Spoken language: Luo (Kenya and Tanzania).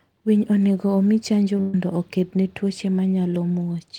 winy onego omii chanjo mondo okedne tuohe ma nyalo muoch